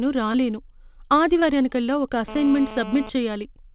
రాలేను. ఆదివారానికల్లా ఒక అసైన్మెంట్ సబ్మిట్ చెయ్యాలి.